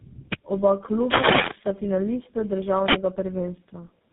Oba kluba sta finalista državnega prvenstva.